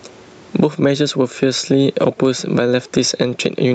both measures were fiercely opposed by leftists and trade